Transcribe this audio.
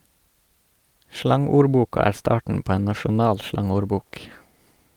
Slangordboka er starten på en nasjonal slangordbok.